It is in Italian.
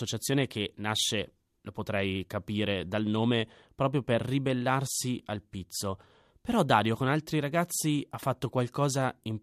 un'associazione che nasce, lo potrei capire dal nome, proprio per ribellarsi al pizzo. Però Dario con altri ragazzi ha fatto qualcosa in